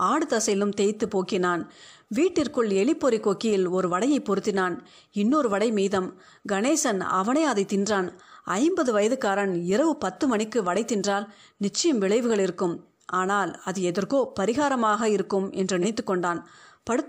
ஆடு தசையிலும் தேய்த்து போக்கினான் வீட்டிற்குள் எலிப்பொறி கொக்கியில் ஒரு வடையை பொருத்தினான் இன்னொரு வடை மீதம் கணேசன் அவனே அதை தின்றான் ஐம்பது வயதுக்காரன் இரவு பத்து மணிக்கு வடை தின்றால் நிச்சயம் விளைவுகள் இருக்கும் ஆனால் அது எதற்கோ பரிகாரமாக இருக்கும் என்று நினைத்து கொண்டான்